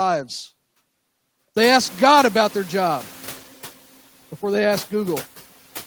lives. They ask God about their job before they ask Google